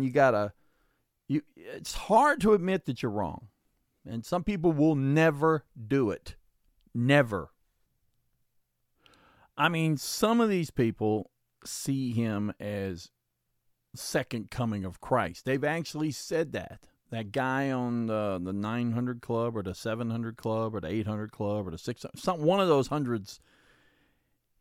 you got to you it's hard to admit that you're wrong and some people will never do it never i mean some of these people see him as second coming of christ they've actually said that that guy on the the 900 club or the 700 club or the 800 club or the 600 some one of those hundreds